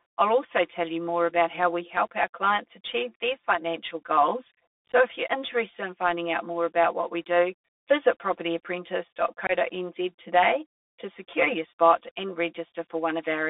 I'll also tell you more about how we help our clients achieve their financial goals. So if you're interested in finding out more about what we do, visit propertyapprentice.co.nz today to secure your spot and register for one of our